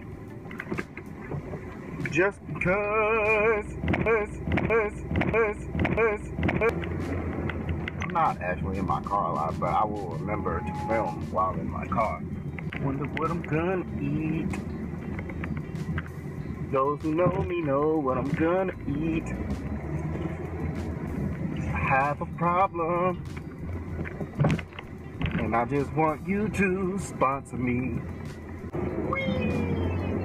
just because. I'm not actually in my car a lot, but I will remember to film while in my car. Wonder what I'm gonna eat. Those who know me know what I'm gonna eat. I have a problem. And I just want you to sponsor me.